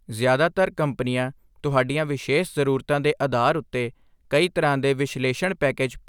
ਜ਼ਿਆਦਾਤਰ ਕੰਪਨੀਆਂ ਤੁਹਾਡੀਆਂ ਵਿਸ਼ੇਸ਼ ਜ਼ਰੂਰਤਾਂ ਦੇ ਅਧਾਰ ਉੱਤੇ ਕਈ ਤਰ੍ਹਾਂ ਦੇ ਵਿਸ਼ਲੇਸ਼ਣ ਪੈਕੇਜ